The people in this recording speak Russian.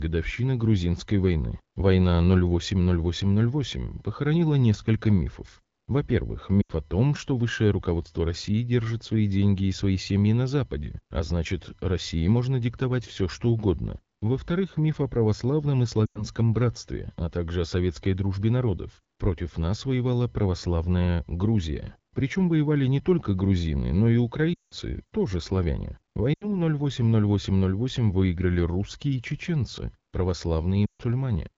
годовщина грузинской войны. Война 080808 похоронила несколько мифов. Во-первых, миф о том, что высшее руководство России держит свои деньги и свои семьи на Западе, а значит, России можно диктовать все, что угодно. Во-вторых, миф о православном и славянском братстве, а также о советской дружбе народов. Против нас воевала православная Грузия. Причем воевали не только грузины, но и украинцы, тоже славяне. Войну 080808 выиграли русские и чеченцы, православные и мусульмане.